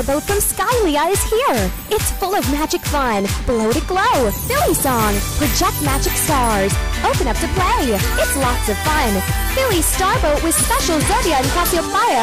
boat from Skylia is here. It's full of magic fun, blow to glow, Filly song, project magic stars, open up to play. It's lots of fun. Filly Star boat with special Zodia and Casiopeia